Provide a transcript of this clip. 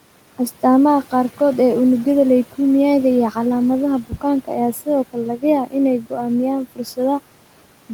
Astaamaha qaarkood ee unugyada leukemia-ga iyo calaamadaha bukaanka ayaa sidoo kale laga yaabaa inay go'aamiyaan fursadaha